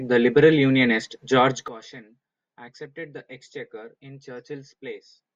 the Liberal Unionist George Goschen accepted the Exchequer in Churchill's place.